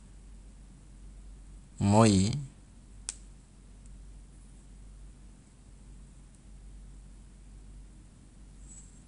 Moi